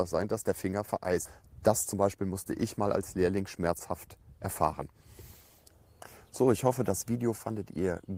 das sein, dass der Finger vereist Das zum Beispiel musste ich mal als Lehrling schmerzhaft erfahren. So, ich hoffe, das Video fandet ihr